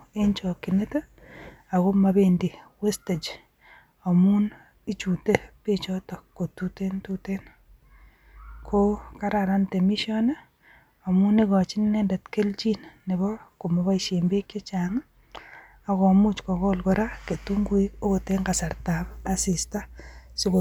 en chokchinet akomobendi wastage amun ichute bechotok kotutentuten.ko kararan temisioni amun ikochi inendet kelchin neboo komoboishien beek chechang ako much kogool kora kitunguik okot en kasartab asistaa.